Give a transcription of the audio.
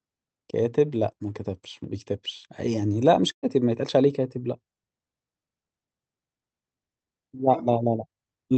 كاتب لا ما كتبش ما بيكتبش أي يعني لا مش كاتب ما يتقالش عليه كاتب لا لا لا لا لا